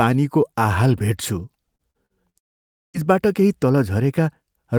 पानीको आहाल भेट्छु, फ्रिजबाट केही तल झरेका